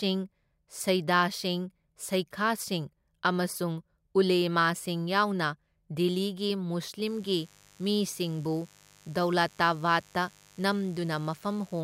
ꯁꯩꯗꯁꯤꯡ, ꯁꯩꯈꯁꯤꯡ ꯑꯃꯁꯨꯡ ꯎꯂꯦꯃꯥꯁꯤꯡ ꯌꯥꯎꯅ ꯗꯤꯜꯂꯤꯒꯤ ꯃꯨꯁꯂꯤꯝꯒꯤ ꯃꯤꯁꯤꯡꯕꯨ ꯗꯧꯂꯥꯇꯕꯥꯠꯇ ꯅꯝꯗꯨꯅ ꯃꯐꯝ